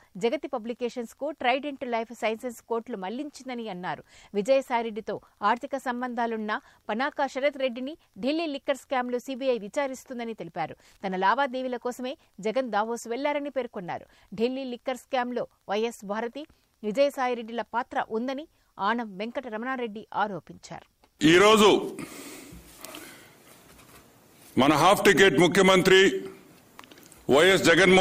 జగతి పబ్లికేషన్స్కు Trident life sciences కోర్టులు మళ్లించిందని అన్నారు విజయసాయిరెడ్డితో ఆర్థిక సంబంధాలున్న పనాకా శరత్ రెడ్డిని ఢిల్లీ లిక్కర్ స్కామ్లో సీబీఐ విచారిస్తుందని తెలిపారు తన లావాదేవీల కోసమే జగన్ దావోస్ వెళ్లారని పేర్కొన్నారు ఢిల్లీ లిక్కర్ స్కామ్లో వైఎస్ భారతి విజయసాయిరెడ్డిల పాత్ర ఉందని ఆనం వెంకట రమణారెడ్డి ఆరోపించారు ఈరోజు మన హాఫ్ టికెట్ ముఖ్యమంత్రి వైఎస్ జగన్మోహన్